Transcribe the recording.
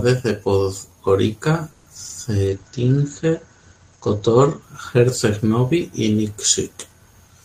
de Podgorica, Cetinje, Kotor, Herceg Novi y Nikšić.